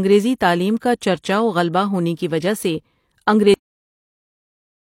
انگریزی تعلیم کا چرچہ وغلبہ ہونے کی وجہ سے انگریزی